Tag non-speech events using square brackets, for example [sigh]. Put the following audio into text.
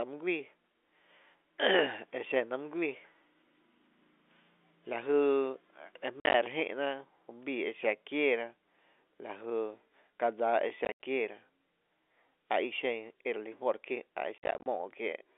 my güii [noise] e xe my güii lajy e jmⱥⱥ re jïna bii e xa kieera lajy kadsaa e xa kieera, a i xen i re lí juó’ re jé’n, a exa ‘móó’ kiéé’